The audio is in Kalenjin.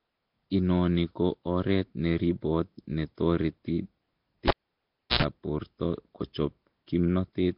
Inoni ko oret neribot netoreti borto kochob kimnotet.